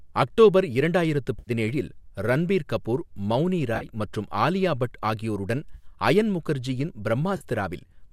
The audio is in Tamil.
அக்டோபர் இரண்டாயிரத்து பதினேழில், ரன்பீர் கபூர், மௌனி ராய் மற்றும் ஆலியா பட் ஆகியோருடன் அயன் முகர்ஜியின் பிரம்மாஸ்திராவில்